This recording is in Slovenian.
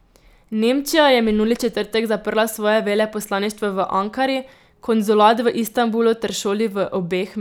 Nemčija je minuli četrtek zaprla svoje veleposlaništvo v Ankari, konzulat v Istanbulu ter šoli v obeh